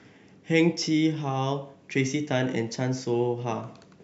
Heng Chee How Tracey Tan and Chan Soh Ha